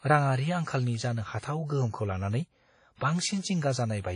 रांङारि आंखालनि जानो हाथाव गोहोमखौ लानानै बांसिन जिंगा जानाय